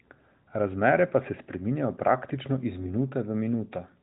Razmere pa se spreminjajo praktično iz minute v minuto.